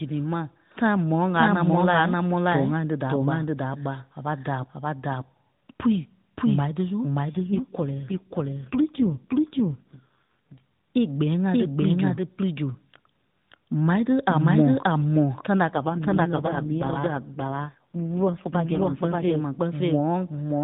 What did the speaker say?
ti mai tãi mɔ́lɔŋ a lai mɔ́ la dɔ̂ɔ-ŋai tí da ɓâi. A pa da pui mâi dísu íkɔlɛɛ pili zu é kpɛ̃ŋ-ŋai tí pili zu. Mâi tí a mɔ́ tãi da ká pâi mii nɔ́ tí a kpala wúlɔ fé pâi kɛ̂i mai kpɛ́ni fêi mɔ̀nɔŋ